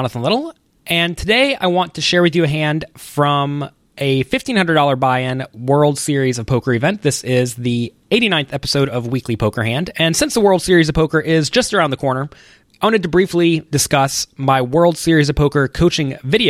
Jonathan Little, and today I want to share with you a hand from a $1,500 buy in World Series of Poker event. This is the 89th episode of Weekly Poker Hand, and since the World Series of Poker is just around the corner, I wanted to briefly discuss my World Series of Poker coaching